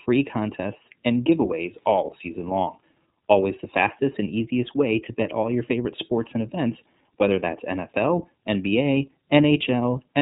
free contests, and giveaways all season long. Always the fastest and easiest way to bet all your favorite sports and events, whether that's NFL, NBA, NHL,